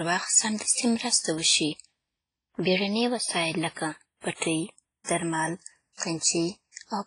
وخت سمدستي مرسته وشي. بیړني وسایل لکه پټۍ، درمل، قینچي، او